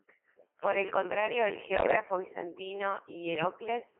Por el contrario el geógrafo bizantino Hierocles